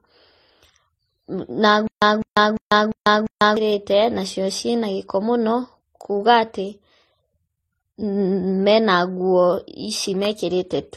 na mekĩrĩte nacio ciĩna gĩko mũno kuga atĩ, mena nguo ici mekĩrĩte